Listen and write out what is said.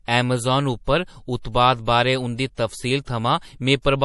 Amazon उप्पर उत्पाद बारै उं‘दी तफसील थमां में